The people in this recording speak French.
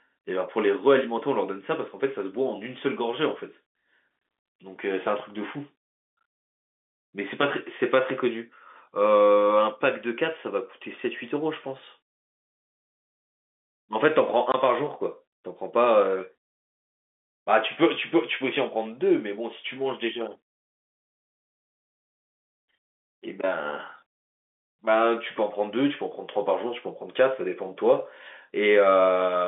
Et bah, pour les réalimenter, on leur donne ça parce qu'en fait, ça se boit en une seule gorgée en fait. Donc euh, c'est un truc de fou. Mais c'est pas très, c'est pas très connu. Euh, un pack de 4, ça va coûter sept huit euros, je pense. En fait, t'en prends un par jour, quoi. T'en prends pas. euh, Bah, tu peux, tu peux, tu peux aussi en prendre deux, mais bon, si tu manges déjà, et ben. Bah, tu peux en prendre deux, tu peux en prendre trois par jour, tu peux en prendre quatre, ça dépend de toi. Et il euh,